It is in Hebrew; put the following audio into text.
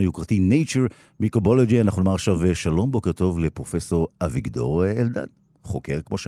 היוקרתי Nature Microbiology. אנחנו נאמר עכשיו אה, שלום, בוקר טוב לפרופסור אביגדור אה, אלדד, חוקר, כמו